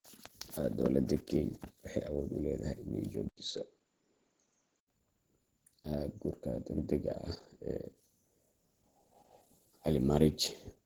Dowladda Kenya waxay awood u leedahay inay joojiso guurka degdega ah early marriage